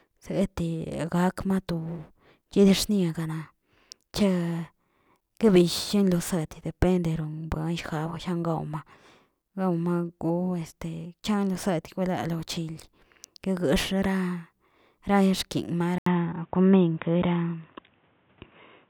zete gakmado yedexnia kana, cha guebishen losed dependeron mijaw shaogomna, gaomango este chan losat yigula lochili kiguexe ora raexkin mara komin gueran,